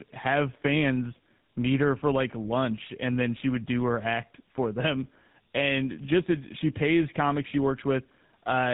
have fans meet her for like lunch and then she would do her act for them. And just a, she pays comics she works with. Uh,